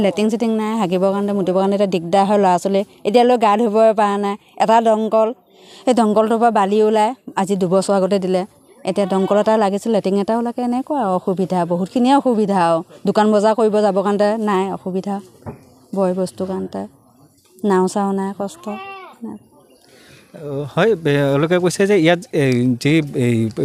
latrine setting নাই হাগিবৰ কাৰণে মুটিবৰ কাৰণে এতিয়া দিগদাৰ হয় ল'ৰা ছোৱালী এতিয়ালৈ গা ধুবই পৰা নাই এটা দমকল সেই দমকলটোৰ পৰা বালি ওলায় আজি দুবছৰ আগতে দিলে এতিয়া দমকল এটা লাগিছিল লেট্ৰিন এটাও লাগে এনেকুৱা আৰু অসুবিধা বহুতখিনিয়ে অসুবিধা আৰু দোকান বজাৰ কৰিব যাব কাৰণতে নাই অসুবিধা বয় বস্তু কাৰণতে নাও চাও নাই কষ্ট হয় এওঁলোকে কৈছে যে ইয়াত যি এই